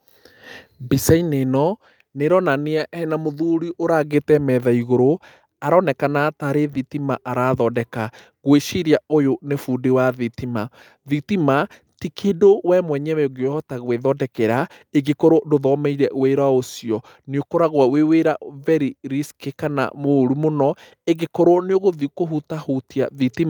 Mbica-inĩ ĩno nĩ ĩronania hena mũthuri ũrangĩte metha igũrũ, aronekana taarĩ thitima arathondeka. Ngwĩciria ũyũ nĩ bundi wa thitima. Thitima ti kĩndũ we mwenyewe ũngĩhota gwĩthondekera ĩngĩkorwo ndũthomeire wĩra ũcio. Nĩ ũkoragwo wĩ wĩra very risky kana mũũru mũno, ĩngĩkorwo nĩ ũgũthiĩ kũhutahutia thitima